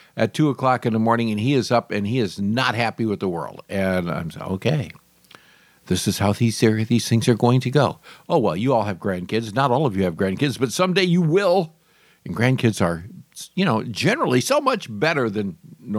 at two o'clock in the morning, and he is up and he is not happy with the world. And I'm okay. This is how these these things are going to go. Oh well, you all have grandkids. Not all of you have grandkids, but someday you will. And grandkids are, you know, generally so much better than